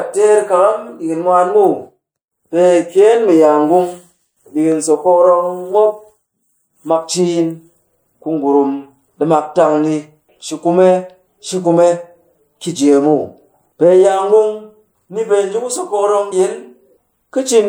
teer kakam ɗiki mwaan muw. Pee kyeen mu yaa ngung dikin so kokorong mop mak ciin ku ngurum ɗi mak tang ni shi kume shi kume ki jee muw. Pee yaa ngung, ni pee nji ku sokoorong yil. Ka cin